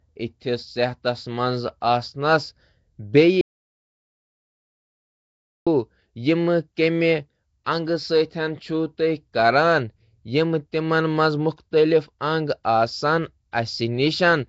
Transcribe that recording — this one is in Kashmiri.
تہٕ تِمَن کَرٕ یِمَن خوٗبِیَتن تہٕ تِہنٛزِ اہمیتَس مُتعلِق